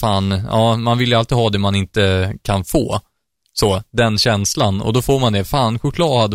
fan, ja, man vill ju alltid ha det man inte kan få. Så, den känslan. Och då får man det, fan, choklad hade